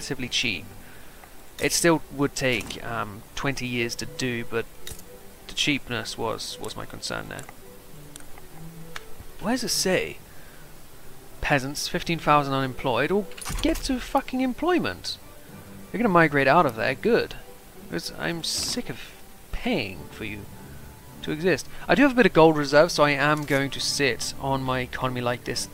relatively cheap. It still would take um, 20 years to do, but the cheapness was, was my concern there. Where does it say? peasants, 15,000 unemployed, all get to fucking employment. You're gonna migrate out of there, good. Because I'm sick of paying for you to exist. I do have a bit of gold reserve, so I am going to sit on my economy like this at